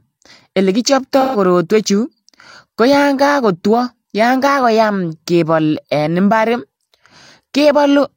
elekichoptoo korotwechu koyan kakotwo yan kakoyam kebol en mbar ih kebolu